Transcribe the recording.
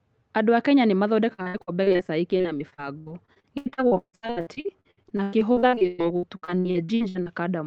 Andũ a Kenya nĩ mathondekaga gĩkombe kĩa cai kĩna mĩbango, gĩtagwo masala tea, na kĩhũthagĩrũo gũtukania ginger na cardamom.